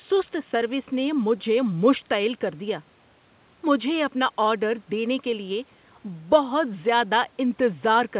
سست سروس نے مجھے مشتعل کر دیا۔ مجھے اپنا آرڈر دینے کے لیے بہت زیادہ انتظار